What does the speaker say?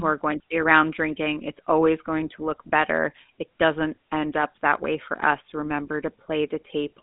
who are going to be around drinking. It's always going to look better. It doesn't end up that way for us. Remember to play the tape